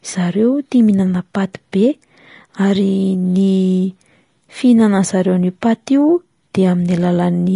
zareo tia mihinana paty be, ary ny fihinanan'zareo an'io paty io de amin'ny alalan'ny